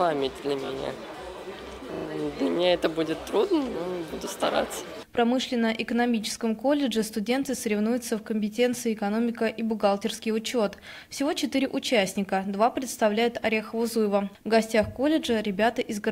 память для меня. Для меня это будет трудно, но буду стараться промышленно-экономическом колледже студенты соревнуются в компетенции экономика и бухгалтерский учет. Всего четыре участника, два представляют Орехово-Зуево. В гостях колледжа ребята из